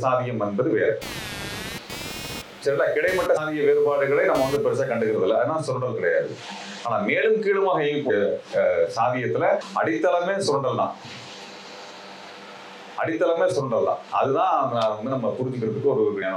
சாதியம் என்பது வேற சில கிடைமட்ட சாதிய வேறுபாடுகளை நம்ம வந்து பெருசாக கண்டுக்கிறது இல்லை அதனால் சுரண்டல் கிடையாது ஆனால் மேலும் கீழுமாக இயங்கக்கூடிய சாதியத்தில் அடித்தளமே சுரண்டல் தான் அடித்தளமே சுரண்டல் தான் அதுதான் வந்து நம்ம புரிஞ்சுக்கிறதுக்கு ஒரு ஒரு எளிமையான